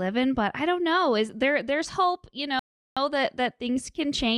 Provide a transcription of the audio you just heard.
live in but i don't know is there there's hope you know that that things can